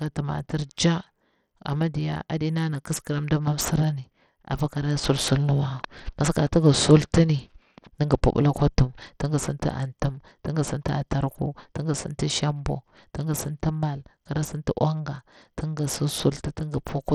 ka timatir ja amma diya aɗi nana kiskiramda pa msira ni apa kara sulsulniwa, mi sakati gi sultini migi puɓila kwa tuwum tin gi sinti antim tingi sinti atargu tingi sinti shamboo tingi sinti mal, kara sinti onga tingi sulsulta tingi pow kwa